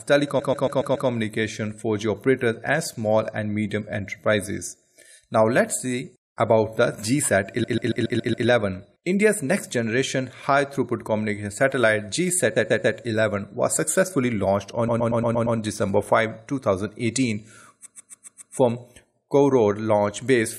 telecommunication, 4G operators, and small and medium enterprises. Now let's see about the GSAT 11. India's next generation high throughput communication satellite GSAT 11 was successfully launched on December 5, 2018 from Kourou launch base